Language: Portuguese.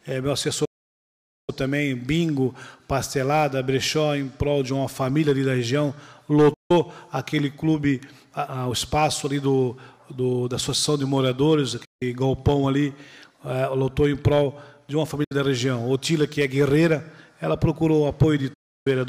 é, meu assessor também, bingo, pastelada, brechó, em prol de uma família ali da região, lotou aquele clube, a, a, o espaço ali do, do, da Associação de Moradores, aquele galpão ali, é, lotou em prol de uma família da região. Otila, que é guerreira, ela procurou o apoio de vereadores,